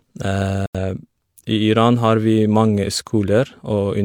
I Iran har vi mange skoler og